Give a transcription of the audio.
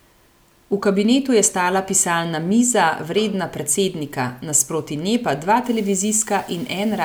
V kabinetu je stala pisalna miza, vredna predsednika, nasproti nje pa dva televizijska in en